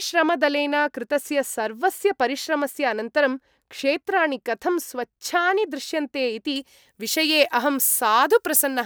कृषिश्रमदलेन कृतस्य सर्वस्य परिश्रमस्य अनन्तरं क्षेत्राणि कथं स्वच्छानि दृश्यन्ते इति विषये अहं साधु प्रसन्नः